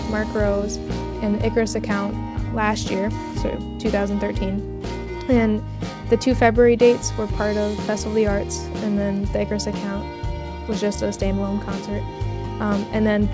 Mark Rose, and the Icarus Account last year, so 2013. And the two February dates were part of Festival of the Arts, and then the Icarus Account was just a standalone concert. Um, and then